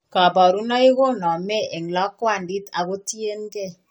Kabarunaik koname en lakwandit ago tien gee